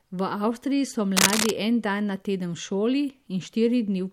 V Avstriji so mladi en dan na teden v šoli in štiri dni v